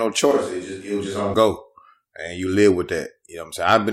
no choice. It just it was just on go, and you live with that. You know what I'm saying? I've been in a